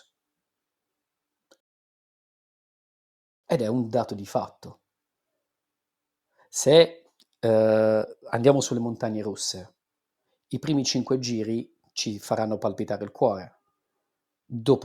Ed è un dato di fatto. Se eh, andiamo sulle montagne russe. I primi cinque giri ci faranno palpitare il cuore.